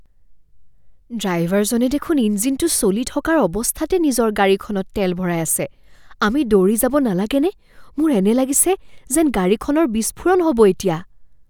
ড্ৰাইভাৰজনে দেখোন ইঞ্জিনটো চলি থকাৰ অৱস্থাতে নিজৰ গাড়ীখনত তেল ভৰাই আছে। আমি দৌৰি যাব নালাগেনে? মোৰ এনে লাগিছে যেন গাড়ীখনৰ বিস্ফোৰণ হ'ব এতিয়া।